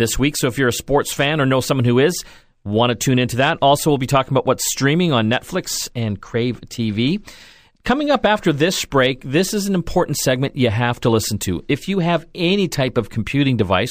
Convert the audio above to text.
this week. So if you're a sports fan or know someone who is, want to tune into that. Also, we'll be talking about what's streaming on Netflix and Crave TV. Coming up after this break, this is an important segment you have to listen to. If you have any type of computing device,